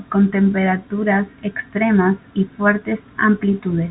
con temperaturas extremas y fuertes amplitudes.